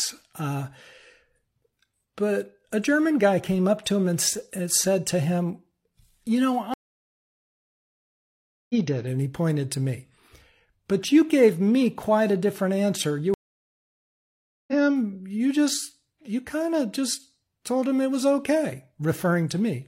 Uh, but a German guy came up to him and, and said to him, You know, I he did. And he pointed to me. But you gave me quite a different answer. You him, you just, you kind of just told him it was okay, referring to me,